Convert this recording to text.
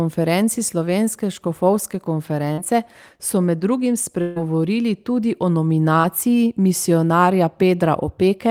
konferenci Slovenske škofovske konference so med drugim spregovorili tudi o nominaciji misijonarja Pedra Opeke